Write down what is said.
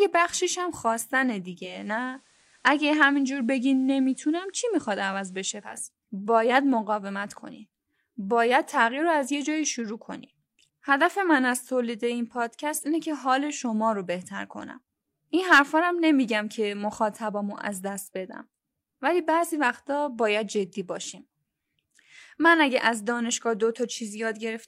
یه بخشیش هم خواستن دیگه نه؟ اگه همینجور بگین نمیتونم چی میخواد عوض بشه پس؟ باید مقاومت کنی. باید تغییر رو از یه جایی شروع کنی. هدف من از تولید این پادکست اینه که حال شما رو بهتر کنم. این حرفا هم نمیگم که مخاطبامو از دست بدم. ولی بعضی وقتا باید جدی باشیم. من اگه از دانشگاه دو تا چیز یاد گرفته